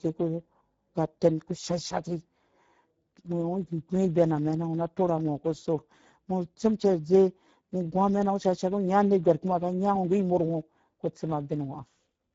ke katen ku sha shaki ngɔ gi guing ibɛm amena ngɔ na atora ngɔ ku sorh ngɔ tsim ke dze gu amena ngɔ ku shashaki nya anerhgwar kuma kai nya imorh ngɔ ku tsim abin ngɔ ha,